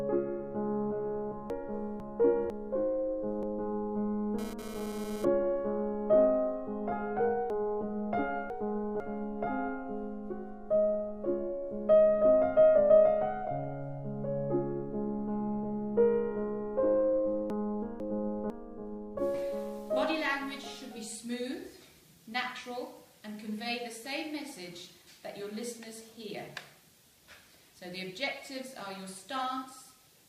language should be smooth, natural and convey the same message that your listeners hear. So the objectives are your stance,